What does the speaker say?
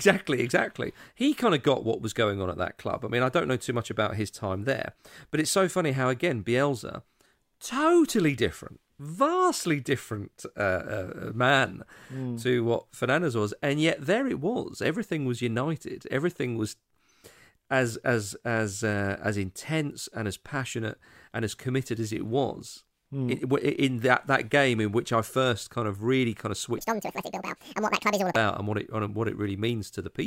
exactly, exactly. He kind of got what was going on at that club. I mean, I don't know too much about his time there, but it's so funny how again Bielsa, totally different vastly different uh, uh, uh man mm. to what Fernandez was, and yet there it was. Everything was united. Everything was as as as uh, as intense and as passionate and as committed as it was mm. in, in, that that game in which I first kind of really kind of switched on to Athletic Bilbao and what that club is all about and what it and what it really means to the